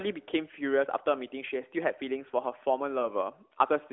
became furious after admitting she still had feelings for her former lover after seeing